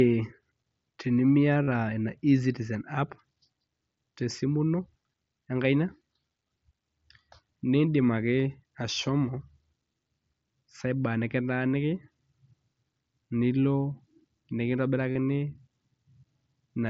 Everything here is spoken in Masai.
tenimiyata ina e citizen app tesimu ino enkaina neindim ake ashomo cyber nikitaaniki nilo nikintobirakini